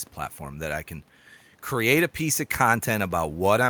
platform that I can create a piece of content about what I'm